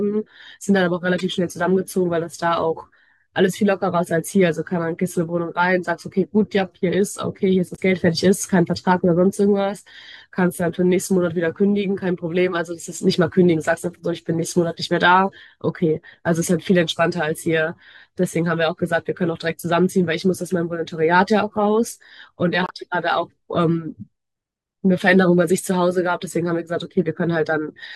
haben, sind dann aber auch relativ schnell zusammengezogen, weil das da auch alles viel lockerer ist als hier. Also kann man gehst in eine Wohnung rein, sagst, okay, gut, ja, hier ist, okay, hier ist Geld, fertig ist, kein Vertrag oder sonst irgendwas. Kannst dann für den nächsten Monat wieder kündigen, kein Problem. Also das ist nicht mal kündigen, sagst einfach so, ich bin nächsten Monat nicht mehr da. Okay. Also es ist halt viel entspannter als hier. Deswegen haben wir auch gesagt, wir können auch direkt zusammenziehen, weil ich muss aus meinem Volontariat ja auch raus. Und er hat gerade auch ähm, eine Veränderung bei sich zu Hause gab. Deswegen haben wir gesagt, okay, wir können halt dann